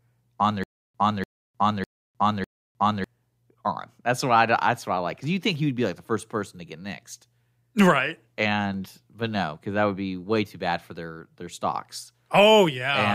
on their on. That's what I that's what I like because you think he would be like the first person to get next, right? And but no, because that would be way too bad for their their stocks. Oh yeah.